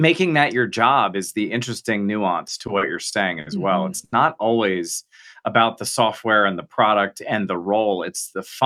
making that your job is the interesting nuance to what you're saying as mm-hmm. well. It's not always about the software and the product and the role, it's the function